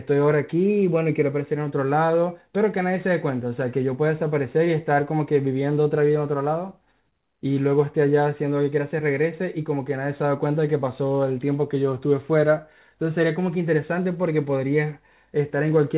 estoy ahora aquí y bueno, y quiero aparecer en otro lado, pero que nadie se dé cuenta, o sea, que yo pueda desaparecer y estar como que viviendo otra vida en otro lado. y luego esté allá haciendo lo que quiera, se regrese y como que nadie se ha dado cuenta de que pasó el tiempo que yo estuve fuera. Entonces sería como que interesante porque podrías estar en cualquier